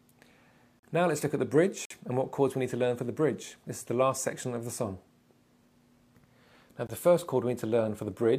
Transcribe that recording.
Now let's look at the bridge and what chords we need to learn for the bridge. This is the last section of the song. Now the first chord we need to learn for the bridge